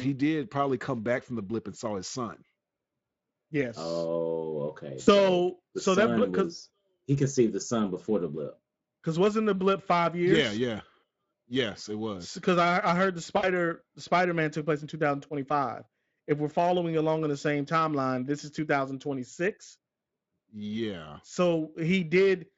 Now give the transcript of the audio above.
he did probably come back from the blip and saw his son. Yes. Oh, okay. So, so, so that blip because he conceived the son before the blip. Because wasn't the blip five years? Yeah, yeah, yes, it was. Because I, I heard the Spider Spider Man took place in 2025. If we're following along in the same timeline, this is 2026. Yeah. So he did.